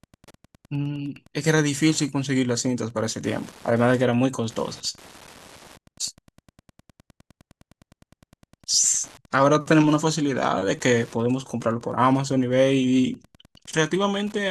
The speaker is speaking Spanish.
Mm, es que era difícil conseguir las cintas para ese tiempo, además de que eran muy costosas. S- Ahora tenemos una facilidad de que podemos comprarlo por Amazon, eBay y relativamente